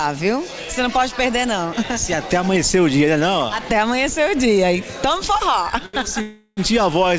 viu? Você não pode perder, não. Se até amanhecer o dia, não? Até amanhecer o dia. então tamo forró. Eu senti a voz